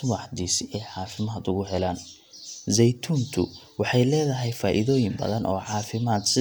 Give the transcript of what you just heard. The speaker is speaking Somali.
subaxdii si ay caafimaad ugu helaan. Zeytuuntu waxay leedahay faa’iidooyin badan oo caafimaad